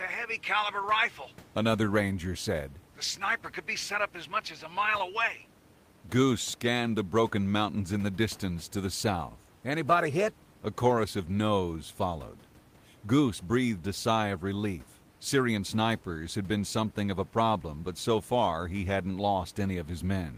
a heavy caliber rifle, another ranger said. The sniper could be set up as much as a mile away. Goose scanned the broken mountains in the distance to the south. Anybody hit? A chorus of noes followed. Goose breathed a sigh of relief. Syrian snipers had been something of a problem, but so far he hadn't lost any of his men.